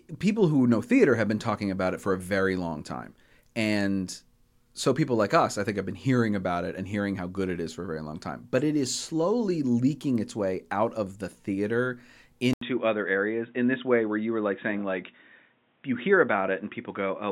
people who know theater have been talking about it for a very long time. And so people like us, I think, have been hearing about it and hearing how good it is for a very long time. But it is slowly leaking its way out of the theater into other areas in this way where you were like saying like you hear about it and people go, "Oh,